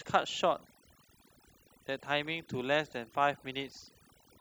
cut short that timing to less than five minutes